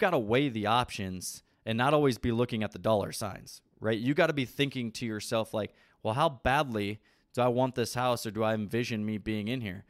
got to weigh the options and not always be looking at the dollar signs, right? You got to be thinking to yourself like, well, how badly do I want this house or do I envision me being in here?